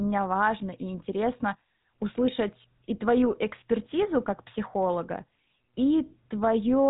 меня важно и интересно услышать и твою экспертизу как психолога, и твое